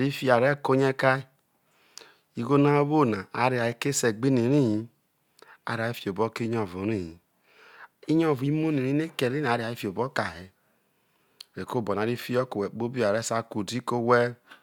re fi a re koye kai igho no̱ a wona a re̱ rehar ke esegbini rai hi a rehai fioboho ke̱ iniovo rai hi inio̱vo imoni rai no̱ a kele rai arehai oboho kar hi reko obo no̱ a re fiho ke̱ owhe kpobi ho̱ a re̱ sai kudi ke̱ owhe,